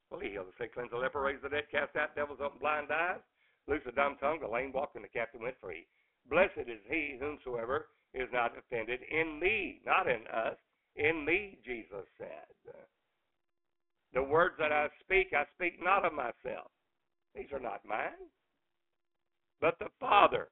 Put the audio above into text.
Well, he healed the sick, cleansed the leper, raised the dead, cast out devils, opened blind eyes, loosed the dumb tongue, the lame walked, and the captain went free. Blessed is he whomsoever is not offended in me, not in us, in me, Jesus said. The words that I speak, I speak not of myself. These are not mine, but the Father